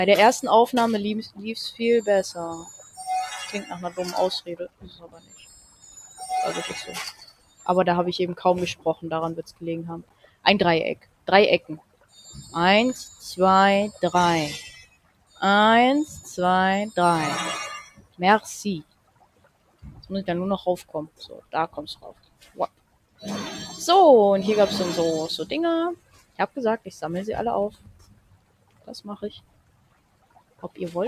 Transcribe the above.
der ersten Aufnahme lief es viel besser. klingt nach einer dummen Ausrede, ist es aber nicht. War wirklich so. Aber da habe ich eben kaum gesprochen, daran wird es gelegen haben. Ein Dreieck. Drei Ecken. Eins, zwei, drei. Eins, zwei, drei. Merci. Jetzt muss ich da nur noch raufkommen. So, da kommst du rauf. Wow. So, und hier gab es dann so, so Dinger. Ich habe gesagt, ich sammle sie alle auf. Das mache ich. Ob ihr wollt